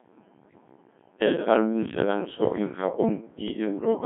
El álbum se lanzó en Japón y Europa